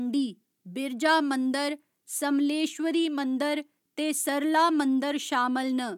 चंडी, बिरजा मंदर, समलेश्वरी मंदर ते सरला मंदर शामल न।